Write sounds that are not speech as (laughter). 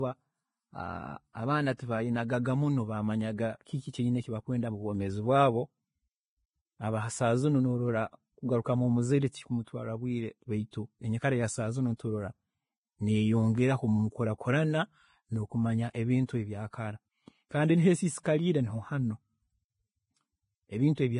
abaanaa (hesitation) tibaabaga muno, baamanyaga kiki ekibakwenda mubwoomeezi bwaabo aba saaha zinu norola kugarukamu omuzaire tikimutwaarira bwiire baitu enyikara eya saaha zinu niturola neyeyongeraho munkuraaakurana nokumanya ebintu eby'akara kandi ahu esiisikariire niho hanu, ebintu ebya